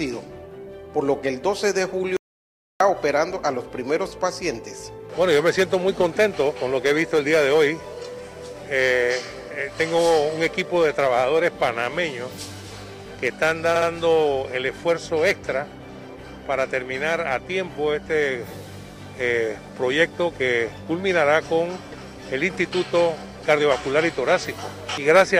por lo que el 12 de julio operando a los primeros pacientes. Bueno, yo me siento muy contento con lo que he visto el día de hoy. Eh, eh, tengo un equipo de trabajadores panameños que están dando el esfuerzo extra para terminar a tiempo este eh, proyecto que culminará con el Instituto Cardiovascular y Torácico. Y gracias